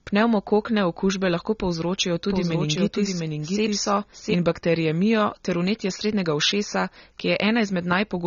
Pnevmokokne okužbe lahko povzročijo tudi meningitis, sepso in bakteriemijo ter vnetje srednjega ušesa, ki je ena izmed